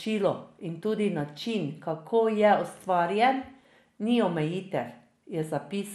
in tudi način, kako je ustvarjen, ni omejitev, je zapisal